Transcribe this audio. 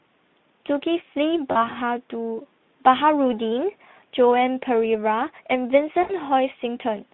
Zulkifli Baharudin Joan Pereira and Vincent Hoisington